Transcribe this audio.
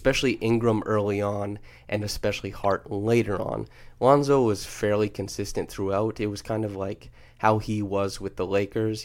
especially Ingram early on and especially Hart later on. Lonzo was fairly consistent throughout. It was kind of like how he was with the Lakers.